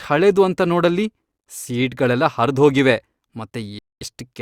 ಹಳೇದು ಅಂತ ನೋಡಲ್ಲಿ. ಸೀಟ್ಗಳೆಲ್ಲ ಹರ್ದ್ಹೋಗಿವೆ ಮತ್ತೆ ಎಷ್ಟ್